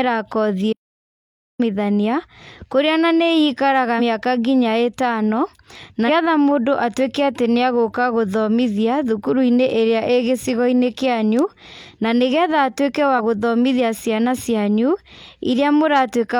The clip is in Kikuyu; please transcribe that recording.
kothĩ gũthomithania kũrĩa na nĩikara mĩaka ngĩnya ĩtano nanĩgetha mũndũ atwĩke atĩ nĩ egũka gũthomithia thũkũrũ inĩ ĩrĩa ĩgĩcio kĩanyũ, na nĩgetha atwĩke nĩwagũthomithia ciana cianyũ ĩrĩa mũratũĩka